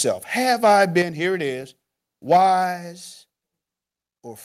yourself, have I been, here it is, wise or